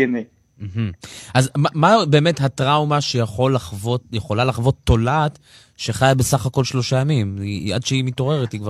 אז מה באמת הטראומה שיכולה לחוות תולעת שחיה בסך הכל שלושה ימים? עד שהיא מתעוררת היא כבר